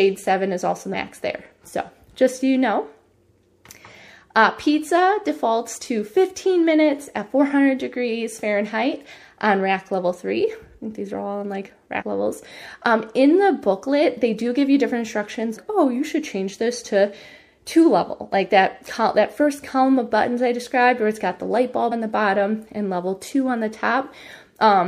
shade seven is also the max there. So just so you know. Uh, pizza defaults to 15 minutes at 400 degrees Fahrenheit on rack level three think these are all in like rack levels. Um, in the booklet, they do give you different instructions oh, you should change this to two level, like that, that first column of buttons I described where it's got the light bulb on the bottom and level two on the top. Um,